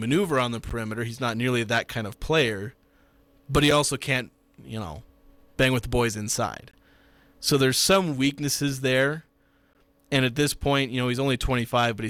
maneuver on the perimeter. He's not nearly that kind of player, but he also can't, you know, bang with the boys inside. So there's some weaknesses there. And at this point, you know, he's only 25, but he's